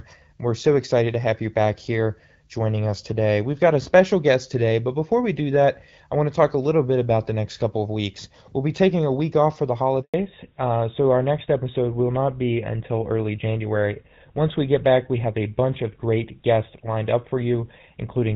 We're so excited to have you back here joining us today. We've got a special guest today, but before we do that, I want to talk a little bit about the next couple of weeks. We'll be taking a week off for the holidays, uh, so our next episode will not be until early January. Once we get back, we have a bunch of great guests lined up for you, including